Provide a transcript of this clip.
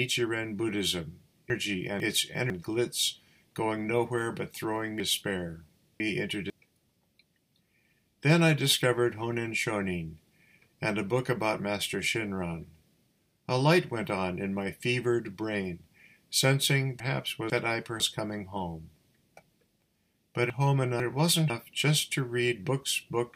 Nichiren Buddhism, its energy and glitz going nowhere but throwing me into despair. Then I discovered Honen Shonin and a book about Master Shinran. A light went on in my fevered brain, sensing that I perhaps was coming home. But it wasn't home enough just to read books, books,